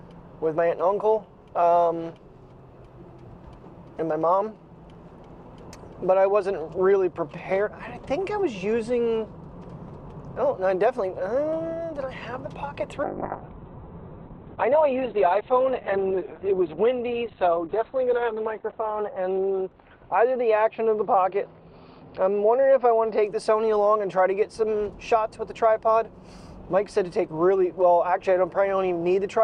with my aunt and uncle um, and my mom, but I wasn't really prepared. I think I was using, oh, no, I definitely, uh, did I have the Pocket 3 yet? I know I used the iPhone and it was windy, so definitely gonna have the microphone and either the action of the pocket. I'm wondering if I want to take the Sony along and try to get some shots with the tripod. Mike said to take really well. Actually, I don't probably don't even need the